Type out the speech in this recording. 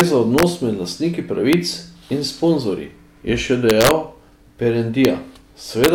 za odnos med lastniki pravic in sponzorji," je še dejal Perendija: "Seveda